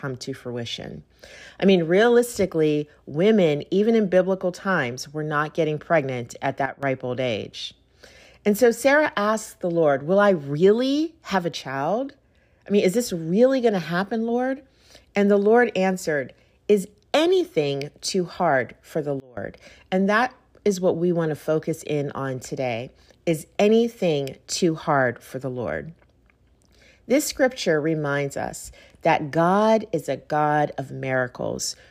come to fruition. I mean, realistically, women, even in biblical times, were not getting pregnant at that ripe old age. And so Sarah asked the Lord, Will I really have a child? I mean, is this really going to happen, Lord? And the Lord answered, Is anything too hard for the Lord? And that is what we want to focus in on today is anything too hard for the Lord? This scripture reminds us that God is a God of miracles,